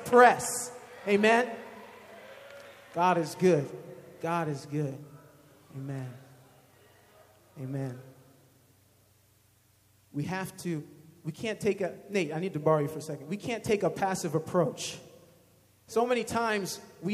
press. Amen. God is good. God is good. Amen. Amen. We have to, we can't take a, Nate, I need to borrow you for a second. We can't take a passive approach. So many times we